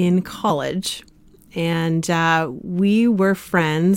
in college and uh, we were friends